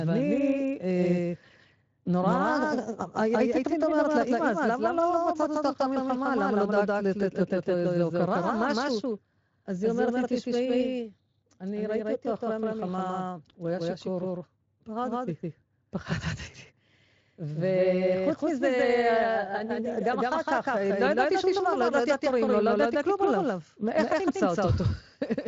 ואני אה, נורא, הייתי תמיד אומרת לה, אימא, אז למה לא מצאת אותך למלחמה? למה לא דאגת לתת, לתת לו איזה הוקרה, משהו? אז היא אומרת לי, תשמעי, אני ראיתי אותו אחרי המלחמה, הוא היה שיכור. פחדתי, פחדתי. וחוץ מזה, אני גם אחר כך, לא ידעתי שום דבר, לא ידעתי איך קוראים לו, לא ידעתי כלום עליו. איך את נמצא אותו?